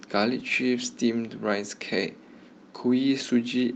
Garlic Chives Steamed Rice Cake Kuih Suji